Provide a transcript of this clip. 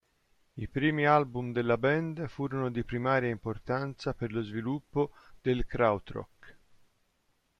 I primi album della band furono di primaria importanza per lo sviluppo del krautrock.